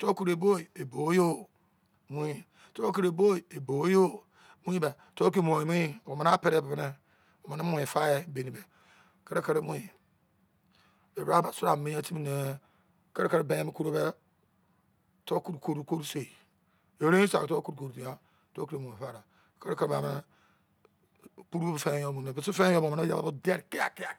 torokiri boe e bo ye torokiri bo e boye mu be amene pede bo de amene mo fa baini me kere kere mu ye mise bra mien timi nee kere kere ben mu koro de torokuro kuru kuru sei erein se torokuro de trorkuro mu fa de gba me opuru bo fe yo mu me mise fe yo mu mene me dere kia kia